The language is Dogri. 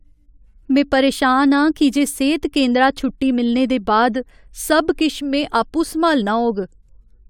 में परेशान आं की जे सेह्त केंदरा छुट्टी मिलने दे बाद सब किश में आपूं सम्हालना होग।